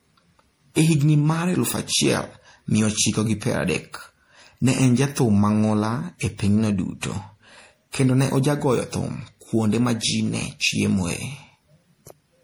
E higini mar eluu achiel mia ochiko gi pradek , ne en jathum mang'ula e pinyno duto, kendo ne ojagoyo thum kuonde ma ji ne chiemoe.